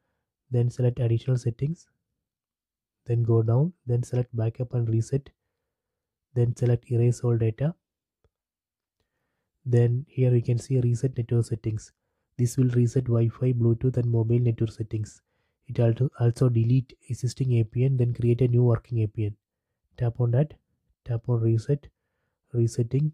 then select additional settings, then go down, then select backup and reset, then select erase all data. Then here we can see reset network settings. This will reset Wi-Fi, Bluetooth and mobile network settings. It also delete existing APN then create a new working APN. Tap on that tap on reset resetting